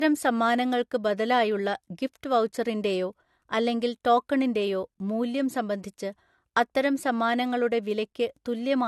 സമ്മാനങ്ങള്‍ക്ക് ബദലായുള്ള ഗിഫ്റ്റ് വൗച്ചറിന് റെയോ അല്ലെങ്കിൽ ടോക്കണിന് റെയോ മൂല്യം സംബന്ധിച്ച് അത്തരം സമ്മാനങ്ങളുടെ വിലയ്ക്ക് തുല്യമായ